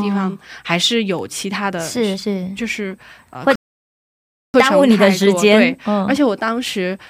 地方还是有其他的，是是，就是呃，会耽误你的时间。对，而且我当时